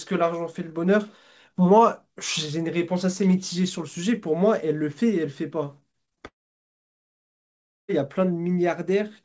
que l'argent fait le bonheur? Pour moi, j'ai une réponse assez mitigée sur le sujet. Pour moi, elle le fait et elle le fait pas. Par il y a plein de milliardaires